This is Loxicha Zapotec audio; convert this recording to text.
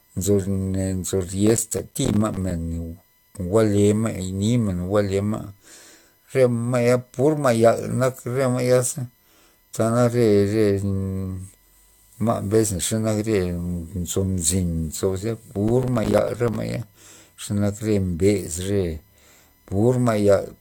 nzo nzo ryes ta thi men jwa'lema' ye nimen jwa'lema re ma'ya pur ma' yal nak re ma' ya za tanak re- re ma mbesna xenak re nzo mzin nzo ze pur ma'yal re ma' ya, xenak re mbe's re pur ma' yal